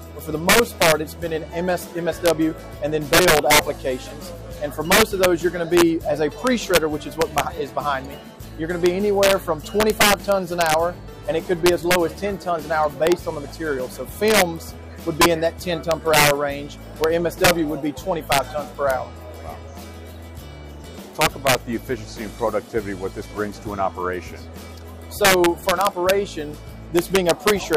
but for the most part, it's been in MS, MSW and then baled applications. And for most of those, you're going to be as a pre-shredder, which is what is behind me. You're going to be anywhere from 25 tons an hour, and it could be as low as 10 tons an hour based on the material. So films would be in that 10 ton per hour range, where MSW would be 25 tons per hour. Wow. Talk about the efficiency and productivity, what this brings to an operation. So for an operation, this being a pre-shredder